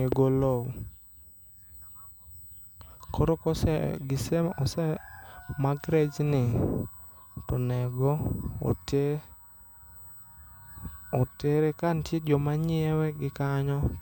golou. Koro kose gise ose mak rechni, tonego ote otere ka nitiere joma nyiewe gi kanyo,